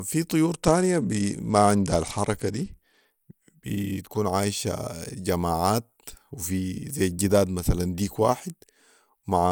في طيور تانيه ب- ما عندها الحركه دي بتكون عايشه جماعات وفي ذي الجداد مثلا ديك واحد مع